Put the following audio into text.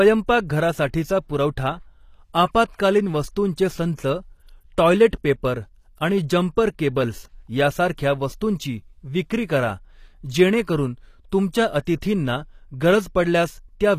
स्वयंपाकघरासाठीचा पुरवठा, आपात्कालीन वस्तूंचे संच, टॉयलेट पेपर आणि जम्पर केबल्स यासारख्या वस्तूंची विक्री करा, जेणेकरून तुमच्या अतिथींना गरज पडल्यास त्या